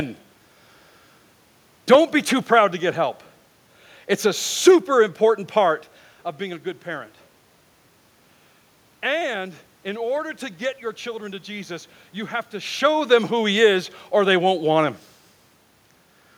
Don't be too proud to get help. It's a super important part of being a good parent. And in order to get your children to Jesus, you have to show them who He is, or they won't want Him.